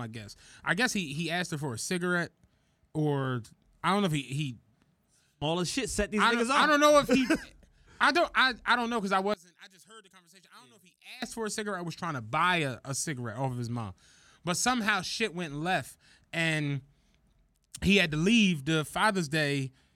I guess. I guess he he asked her for a cigarette, or I don't know if he he. All the shit set these I niggas up. I don't know if he. I don't I, I don't know because I wasn't I just heard the conversation. I don't yeah. know if he asked for a cigarette or was trying to buy a, a cigarette off of his mom. But somehow shit went left and he had to leave the Father's Day